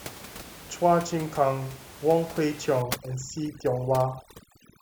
Chua Chim Kang Wong Kwei Cheong and See Tiong Wah